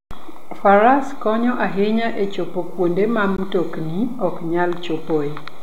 Faras konyo ahinya e chopo kuonde ma mtokni ok nyal chopoe.